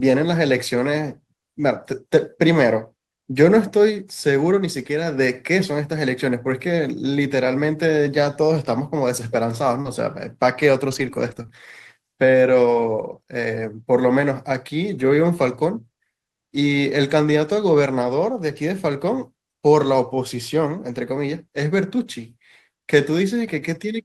vienen las elecciones. Bueno, te- te- primero, yo no estoy seguro ni siquiera de qué son estas elecciones, porque es que literalmente ya todos estamos como desesperanzados, ¿no? O sea, ¿para qué otro circo de esto? Pero, eh, por lo menos aquí, yo vivo en Falcón. Y el candidato a gobernador de aquí de Falcón, por la oposición, entre comillas, es Bertucci. Que tú dices que qué tiene